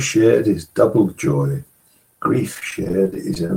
shared is double joy; grief shared is